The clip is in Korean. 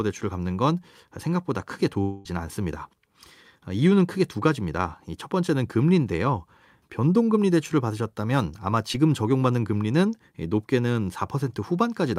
갚는 건 생각보다 크게 도움이 되지는 않습니다. 아, 이유는 크게 두 가지입니다. 첫 번째는 금리인데요. 변동금리 대출을 받으셨다면 아마 지금 적용받는 금리는 높게는 4% 후반까지